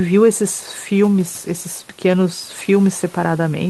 viu esses filmes, esses pequenos filmes separadamente,